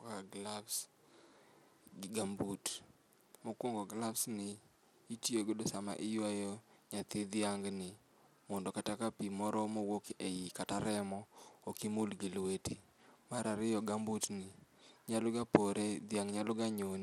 kaka gloves gi gumboot. Mokuongo gloves gi itiyo go sama iywayo nyathi dhiang ni mondo kata ka pii moro mowuok ei kata remo ok imul gi lweti. Mar ariyo gumboot ni nyalo ga pore, dhiang nyalo ga nyoni